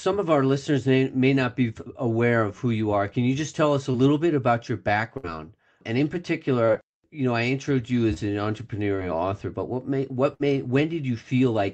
some of our listeners may, may not be aware of who you are. Can you just tell us a little bit about your background? And in particular, you know, I introduced you as an entrepreneurial author, but what may, what may, when did you feel like